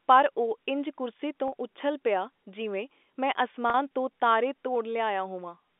ਪਰ ਉਹ ਇੰਜ ਕੁਰਸੀ ਤੋਂ ਉਛਲ ਪਿਆ, ਜਿਵੇਂ ਮੈਂ ਅਸਮਾਨ ਤੋਂ ਤਾਰੇ ਤੋੜ ਲਿਆਇਆ ਹੋਵਾਂ.